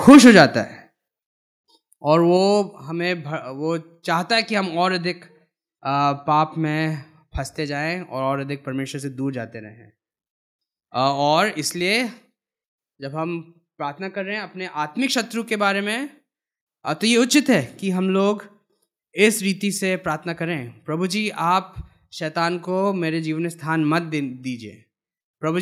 खुश हो जाता है और वो हमें वो चाहता है कि हम और अधिक पाप में फंसते जाएं और और अधिक परमेश्वर से दूर जाते रहें और इसलिए जब हम प्रार्थना कर रहे हैं अपने आत्मिक शत्रु के बारे में तो ये उचित है कि हम लोग इस रीति से प्रार्थना करें प्रभु जी आप शैतान को मेरे जीवन स्थान मत दीजिए प्रभु